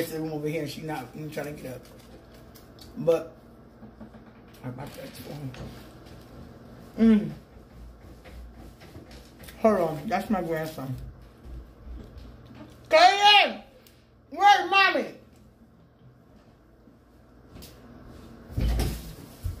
to the room over here and she's not even trying to get up. But, I'm about to explain. Mmm. Hold on. That's my grandson. Kaylin! Where's mommy?